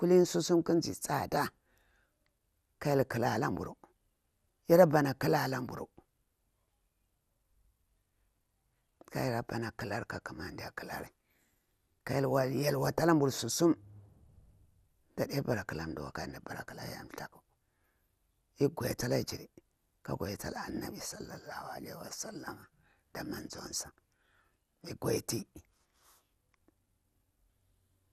Kulini susum kahzi tsada ka hyel ƙalalam burci ka ya rabbana ƙalalamburu kaya rabba ƙalalal mburu ka ya brabba khalalamburu ka hyel yalwata lamburu sususm mdade bara akalamduwa kadu bara akala hyel iki godita alajin iki goditi ala annabi sallallahu alaihi wasallam iki goditi